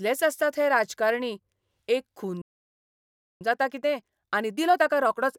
असलेच आसतात हे राजकारणी. एक खून जाता कितें आनी दिलो ताका रोकडोच